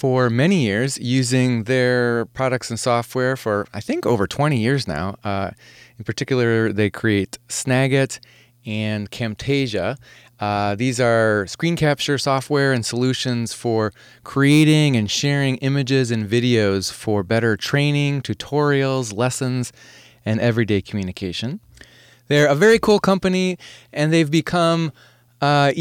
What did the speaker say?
for many years, using their products and software for I think over 20 years now. Uh, in particular, they create Snagit and Camtasia. Uh, these are screen capture software and solutions for creating and sharing images and videos for better training, tutorials, lessons, and everyday communication. They're a very cool company, and they've become uh,